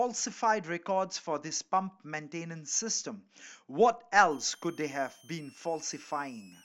falsified records for this pump maintenance system what else could they have been falsifying